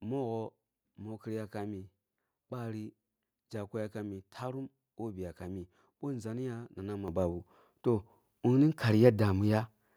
mogho mokini yakam ah mi, bari chaku yakam ah mi tarum bobi yakam ah mi bon zanya nama babu, toh bini kari ya damia